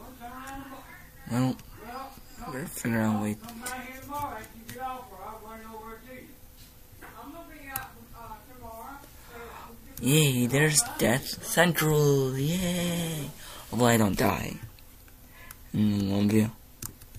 Well, we're figuring out a way. Yay, there's Death Central! Yay! Although I don't die. In Colombia.